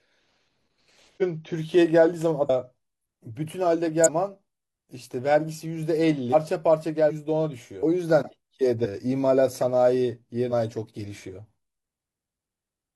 ürün Türkiye'ye geldiği zaman mesela bütün halde geldiği zaman işte vergisi yüzde elli parça parça geldiği yüzde ona düşüyor. O yüzden Türkiye'de e, imalat sanayi yerine sanayi çok gelişiyor.